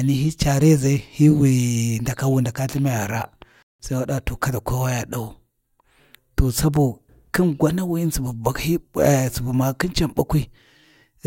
ghani hi ca reʒai hi wiii wu ndaka lthimya ghi raa sai waɗa kada kowaya ɗawau, to sabo gwanawini subu ma khin can bakwi,